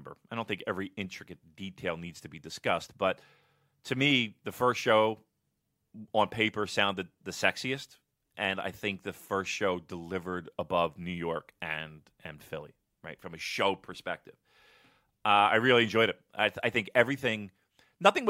I don't think every intricate detail needs to be discussed, but to me, the first show on paper sounded the sexiest, and I think the first show delivered above New York and and Philly, right from a show perspective. Uh, I really enjoyed it. I, th- I think everything, nothing